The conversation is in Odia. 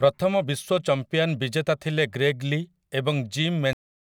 ପ୍ରଥମ ବିଶ୍ୱ ଚମ୍ପିୟାନ୍ ବିଜେତା ଥିଲେ ଗ୍ରେଗ୍ ଲି ଏବଂ ଜିମ୍